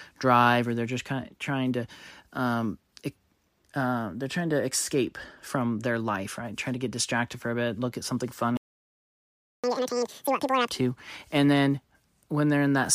drive or they're just kind of trying to um, uh, they're trying to escape from their life, right? Trying to get distracted for a bit, look at something funny, get entertained, see what people are up to. And then when they're in that